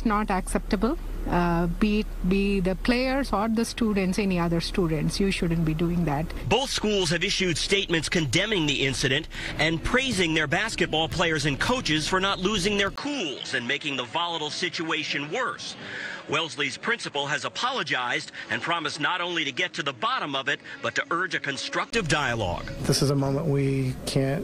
not acceptable uh, be it be the players or the students, any other students. You shouldn't be doing that. Both schools have issued statements condemning the incident and praising their basketball players and coaches for not losing their cools and making the volatile situation worse. Wellesley's principal has apologized and promised not only to get to the bottom of it, but to urge a constructive dialogue. This is a moment we can't